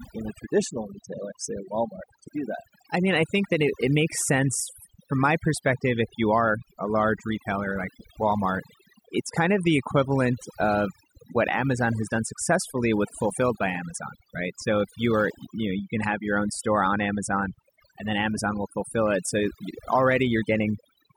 in a traditional retailer, say a Walmart, to do that? I mean, I think that it, it makes sense from my perspective if you are a large retailer like Walmart. It's kind of the equivalent of what Amazon has done successfully with Fulfilled by Amazon, right? So if you are, you know, you can have your own store on Amazon and then Amazon will fulfill it. So you, already you're getting